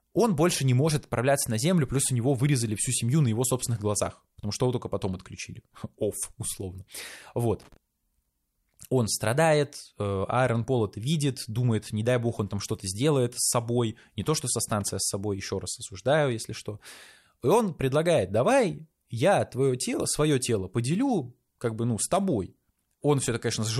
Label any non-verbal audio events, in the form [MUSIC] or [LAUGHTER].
Он больше не может отправляться на Землю, плюс у него вырезали всю семью на его собственных глазах, потому что его только потом отключили. [LAUGHS] Оф, условно. Вот он страдает, э, а Аарон Пол это видит, думает, не дай бог он там что-то сделает с собой, не то что со станцией, а с собой, еще раз осуждаю, если что. И он предлагает, давай я твое тело, свое тело поделю, как бы, ну, с тобой. Он все это, конечно, с